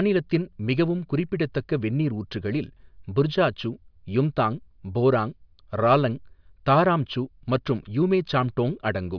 மாநிலத்தின் மிகவும் குறிப்பிடத்தக்க வெந்நீர் ஊற்றுகளில் புர்சாச்சு, யும்தாங், போராங், ராலங், தாராம் சு மற்றும் யுமே சாம்டோங் அடங்கும்.